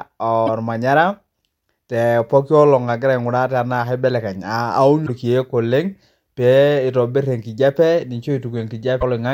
olmanyara te pooki olong' agira ainguraa tanaa kaibelekeny, aunito ilkeek oleng pee eitobirr enkijepe ashu eituku enkijepe e loing'ang'e,